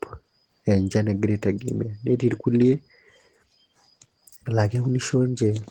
aa encha egira aitegemea. netii irkulie lakeunisho ninche